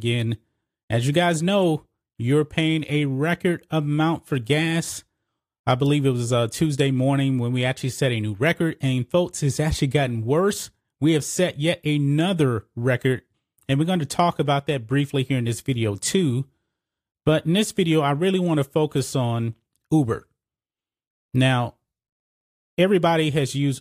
again. As you guys know, you're paying a record amount for gas. I believe it was a uh, Tuesday morning when we actually set a new record. And folks, it's actually gotten worse. We have set yet another record. And we're going to talk about that briefly here in this video too. But in this video, I really want to focus on Uber. Now, everybody has used